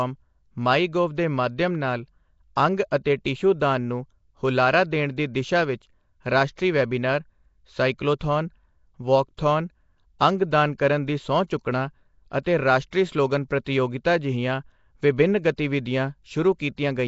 MyGov ਦੇ ਮਾਧਿਅਮ ਨਾਲ ਅੰਗ ਅਤੇ ਟਿਸ਼ੂ ਦਾਨ ਨੂੰ ਹੁਲਾਰਾ ਦੇਣ ਦੀ ਦਿਸ਼ਾ ਵਿੱਚ ਰਾਸ਼ਟਰੀ ਵੈਬੀਨਾਰ, ਸਾਈਕਲੋਥੌਨ, ਵੌਕਥੌਨ, ਅੰਗ ਦਾਨ ਕਰਨ ਦੀ ਸਹੁੰ ਚੁੱਕਣਾ ਅਤੇ ਰਾਸ਼ਟਲੀ ਸਲੋਗਨ ਪ੍ਰਤੀਯੋਗਿਤਾ ਜਿਹੀਆਂ ਵਿਭਿੰਨ ਗਤੀਵਿਧੀਆਂ ਸ਼ੁਰੂ ਕੀਤੀਆਂ